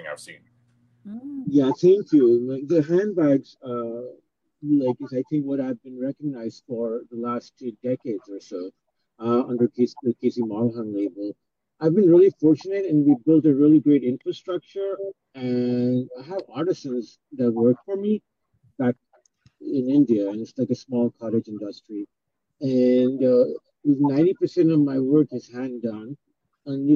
I've seen. Mm. Yeah, thank you. Like the handbags, uh, like is I think what I've been recognized for the last two decades or so uh, under the KC Malhan label. I've been really fortunate, and we built a really great infrastructure. And I have artisans that work for me back in India, and it's like a small cottage industry. And uh, 90% of my work is hand done. And